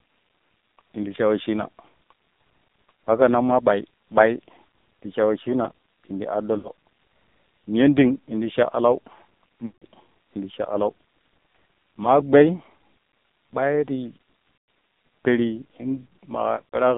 in ti sha wesshina halanan maa ɓai, ɓai ti sha wesshina li aɗɗ niyonɗing in ti sha alau in to sha alau maa gbei ɓai ti peri in maa peraa